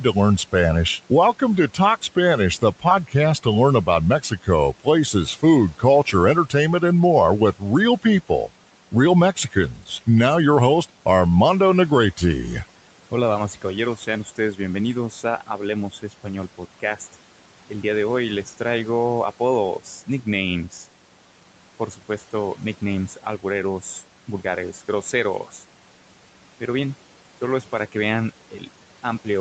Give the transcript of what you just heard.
to learn Spanish? Welcome to Talk Spanish, the podcast to learn about Mexico, places, food, culture, entertainment, and more with real people, real Mexicans. Now, your host, Armando Negrete. Hola, damas y caballeros, sean ustedes bienvenidos a Hablemos Español Podcast. El día de hoy les traigo apodos, nicknames. Por supuesto, nicknames albureros, vulgares, groseros. Pero bien, solo es para que vean el amplio